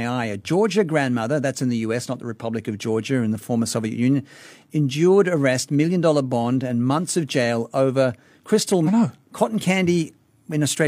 eye. A Georgia grandmother, that's in the US, not the Republic of Georgia in the former Soviet Union, endured arrest, million dollar bond, and months of jail over crystal know. Cotton candy in Australia